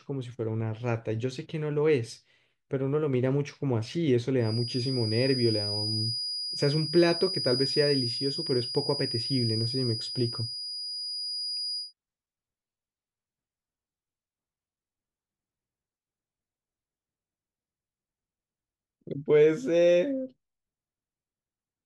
como si fuera una rata, y yo sé que no lo es, pero uno lo mira mucho como así, y eso le da muchísimo nervio, le da un... O sea, es un plato que tal vez sea delicioso, pero es poco apetecible, no sé si me explico. Puede ser.